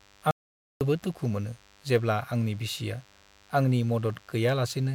जोबोद दुखु मोनो जेब्ला आंनि बिसिया आंनि मदद गैयालासेनो